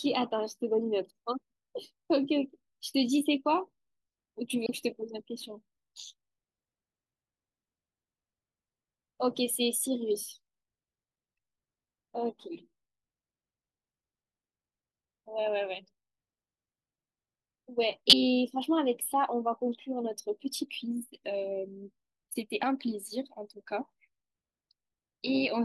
attends, je te donne une autre. hein. Ok, ok. Je te dis c'est quoi? Ou tu veux que je te pose la question? Ok, c'est Sirius. Ok, ouais, ouais, ouais. Ouais, et franchement, avec ça, on va conclure notre petit quiz. Euh, c'était un plaisir, en tout cas. Et on